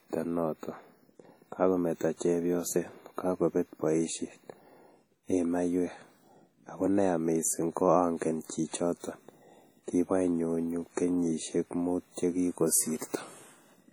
noto:Kakometo chepyoset, kagobet boisiet, ee maywek. ago neya missing koangen chichoton-ki boinyonyu kenyishiek muut chegigosirto